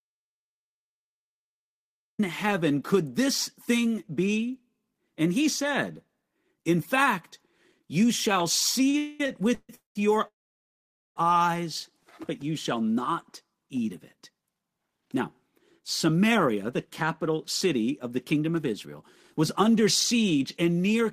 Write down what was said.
heaven, could this thing be? And he said, In fact, you shall see it with your eyes, but you shall not eat of it. Now, Samaria, the capital city of the kingdom of Israel, was under siege and near